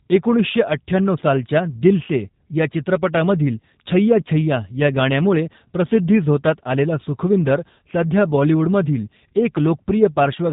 एकोणीसशे अठ्ठ्याण्णऊ सालच्या दिल से ह्या चित्रपटामधील छैया छैया ह्या गाण्यामुळे प्रसिद्धीझोतात आलेला सुखविंदर सध्या बॉलिवूडमधील एक लोकप्रिय पार्श्वगायक